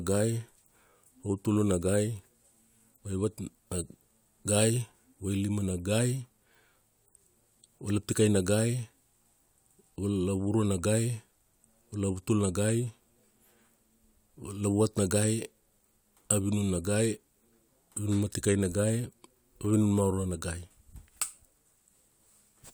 gai, vautuluna gai, vaivat na gai, vailima na gai, valaptikai na gai, valavurua na gai, valavutul na gai, valavuvat na gai, avinun na gai, avinun ma tikai na gai, avinun ma urua na gai.